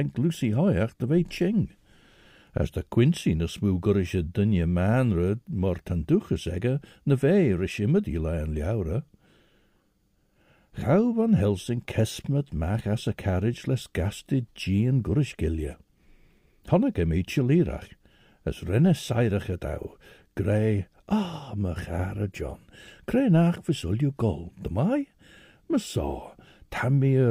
henk Lucy Hayach the vei ching. As de Quincy na smúgurise dunne mánra mar tan duchas aige na bhéir a siimedí le an van Helsing kesmet mach as a carriage les gastid gien gurisch gorisgillia. Honnig am íte as rinne sairech a dá, ah, chara John, Cré nach fisulju gol, de mai? Me sá, Tamir